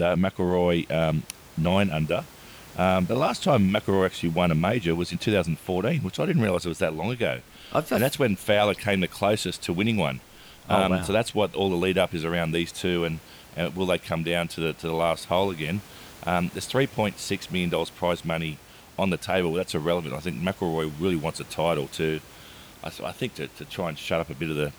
McIlroy um, 9 under. Um, the last time McIlroy actually won a major was in 2014, which I didn't realise it was that long ago. Just... And that's when Fowler came the closest to winning one. Oh, um, oh, wow. So that's what all the lead up is around these two, and, and will they come down to the to the last hole again? Um, there's 3.6 million dollars prize money on the table. That's irrelevant. I think McIlroy really wants a title to I, I think to, to try and shut up a bit of the,